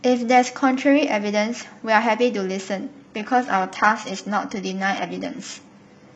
if there's contrary evidence we are happy to listen because our task is not to deny evidence